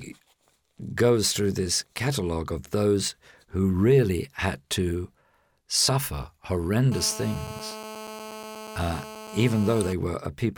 goes through this catalogue of those who really had to suffer horrendous things, uh, even though they were a people